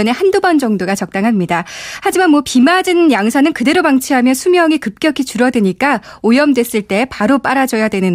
한두 번 정도가 적당합니다. 하지만 뭐비 맞은 양산은 그대로 방치하면 수명이 급격히 줄어드니까 오염됐을 때 바로 빨아줘야